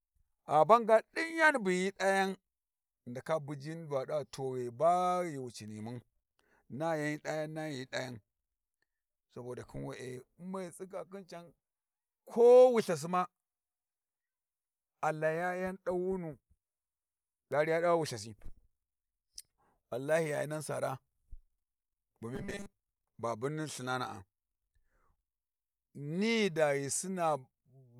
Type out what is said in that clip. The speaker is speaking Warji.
Gha ban ga din yani bu hyi dayan ghi ndaka buji va d to ghi bag hi wi cinimun, nay an hyi dayan nayan hyi dayan soboda khin we`e mai tsiga khin can ko wulthasi ma a layi yan dawunu ga aru ya dawa wulthasi, wallahi yayinan sa ara, bu mimiyai babuni lthinana a ni da ghi sin aba